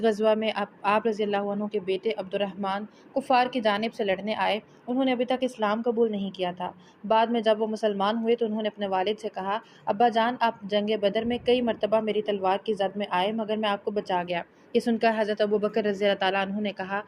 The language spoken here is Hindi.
गजवा में आप, आप रज़ी अल्लाह के बेटे अब्दुलरहमान कुफ़ार की जानब से लड़ने आए उन्होंने अभी तक इस्लाम कबूल नहीं किया था बाद में जब वो मुसलमान हुए तो उन्होंने अपने वालिद से कहा अब्बा जान आप जंग बदर में कई मरतबा मेरी तलवार की जद में आए मगर मैं आपको बचा गया ये सुनकर हज़रत अबू बकर रज़ी तु ने कहा